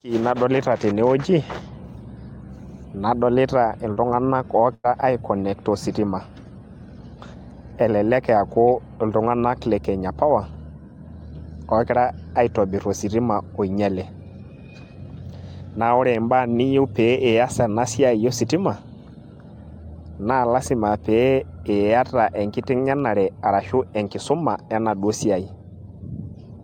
ore entoki nadolita tene wueji, nadolita iltunganak oogira ai connect ositima. naa elelek eeku iltunganak le kenya power, ogira aitobir ositima oing'iale. naa ore baa niyieu pee ias ena siai ositima naa lasima pee iyata enkitengenare arashu enkisuma enaduoo siai,